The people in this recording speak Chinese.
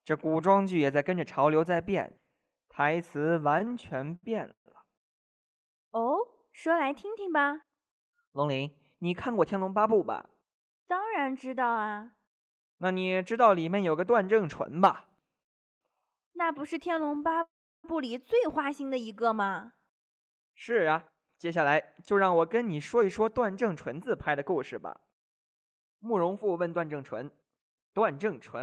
这古装剧也在跟着潮流在变，台词完全变了。哦，说来听听吧。龙鳞，你看过《天龙八部》吧？当然知道啊。那你知道里面有个段正淳吧？那不是《天龙八部》里最花心的一个吗？是啊，接下来就让我跟你说一说段正淳自拍的故事吧。慕容复问段正淳。段正淳